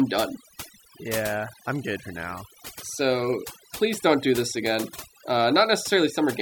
I'm done. Yeah, I'm good for now. So please don't do this again. Uh, not necessarily Summer